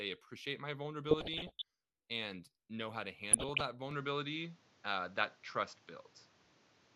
they appreciate my vulnerability and know how to handle that vulnerability, uh, that trust builds.